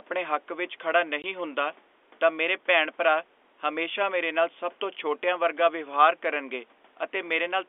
ਆਪਣੇ ਹੱਕ ਵਿੱਚ ਖੜਾ ਨਹੀਂ ਹੁੰਦਾ, ਤਾਂ ਮੇਰੇ ਭੈਣ ਭਰਾ ਹਮੇਸ਼ਾ ਮੇਰੇ ਨਾਲ ਸਭ ਤੋਂ ਛੋਟਿਆਂ ਵਰਗਾਂ ਵਿਵਹਾਰ ਕਰਨਗੇ ਅਤੇ ਮੇਰੇ ਨਾਲ